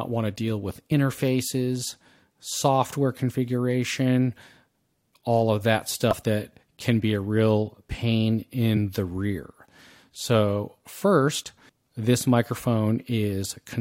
want to deal with interfaces software configuration, all of that stuff that can be a real pain in the rear. So, first, this microphone is